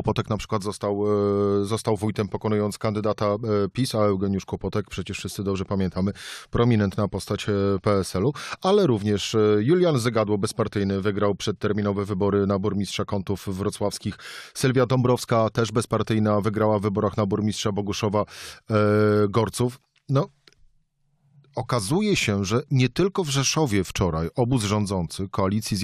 Kłopotek na przykład został, został wójtem pokonując kandydata PiS, a Eugeniusz Kłopotek, przecież wszyscy dobrze pamiętamy, prominentna postać PSL-u, ale również Julian Zygadło, bezpartyjny, wygrał przedterminowe wybory na burmistrza kątów wrocławskich. Sylwia Dąbrowska, też bezpartyjna, wygrała w wyborach na burmistrza Boguszowa Gorców. No, Okazuje się, że nie tylko w Rzeszowie wczoraj obóz rządzący koalicji